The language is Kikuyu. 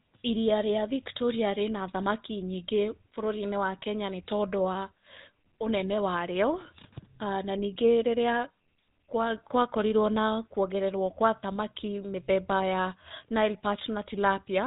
Iria rĩa Victoria rĩna thamaki nyingĩ bũrũri-inĩ wa Kenya nĩ tondũ wa ũnene wa rĩo, na ningĩ rĩrĩa kwa korirwo na kwongererwo gwa thamaki mũthemba wa Nile perch na Tilapia,